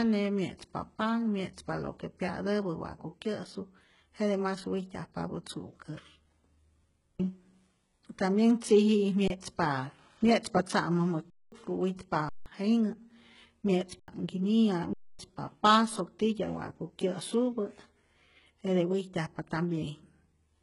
ane, mye'tzpa panh, mye'tzpa lo que pya'täpä wa'ku kyä'su, jete mas wijtyajpapä tzu'kä', tambien tziji' mye'tzpa mye'tzpa tza'mojmä kyu'tku, witpa jinhä, mye'tzpa nkiniya, mye'tzpa pasok titya'p wa'ku kyä'supä jete wijtyajpa tambien.